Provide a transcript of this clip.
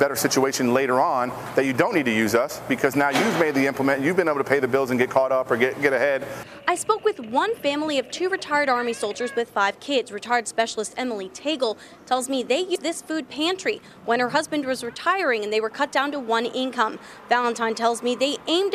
better situation later on that you don't need to use us because now you've made the implement, you've been able to pay the bills and get caught up or get, get ahead. I spoke with one family of two retired Army soldiers with five kids. Retired specialist Emily Tagle tells me they used this food pantry when her husband was retiring and they were cut down to one income. Valentine tells me they aim